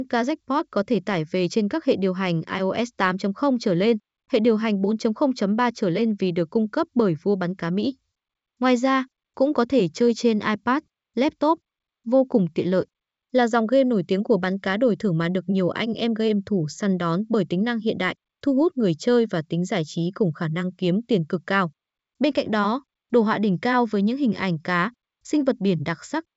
cá jackpot có thể tải về trên các hệ điều hành iOS 8.0 trở lên, hệ điều hành 4.0.3 trở lên vì được cung cấp bởi vua bắn cá Mỹ. Ngoài ra, cũng có thể chơi trên iPad, laptop, vô cùng tiện lợi. Là dòng game nổi tiếng của bắn cá đổi thưởng mà được nhiều anh em game thủ săn đón bởi tính năng hiện đại, thu hút người chơi và tính giải trí cùng khả năng kiếm tiền cực cao. Bên cạnh đó, đồ họa đỉnh cao với những hình ảnh cá, sinh vật biển đặc sắc,